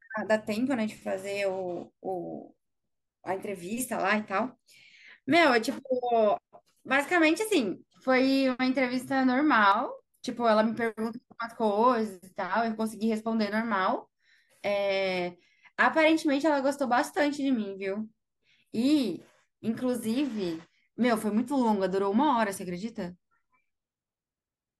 Ah, Dá tempo, né, de fazer o, o, a entrevista lá e tal. Meu, é tipo, basicamente assim, foi uma entrevista normal. Tipo, ela me perguntou umas coisas e tal, eu consegui responder normal. Aparentemente ela gostou bastante de mim, viu? E, inclusive, meu, foi muito longa, durou uma hora, você acredita?